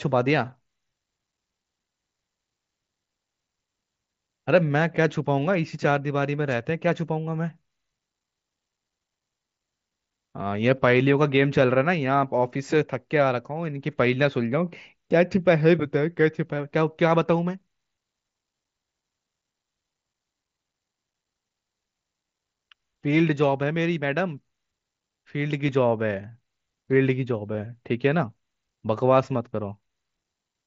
छुपा दिया अरे मैं क्या छुपाऊंगा इसी चार दीवारी में रहते हैं क्या छुपाऊंगा मैं हाँ ये पहेलियों का गेम चल रहा है ना यहाँ आप ऑफिस से थक के आ रखा हूँ इनकी पहेलियां सुलझाऊं क्या छिपा है बताओ क्या छिपा है क्या क्या बताऊं मैं फील्ड जॉब है मेरी मैडम फील्ड की जॉब है फील्ड की जॉब है ठीक है ना बकवास मत करो